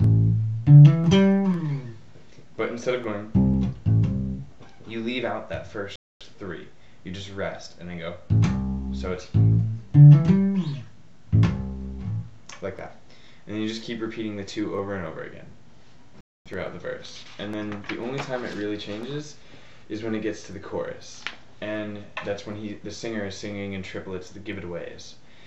But instead of going, you leave out that first three. You just rest and then go. So it's like that and you just keep repeating the two over and over again throughout the verse. And then the only time it really changes is when it gets to the chorus. And that's when he the singer is singing in triplets the give it aways.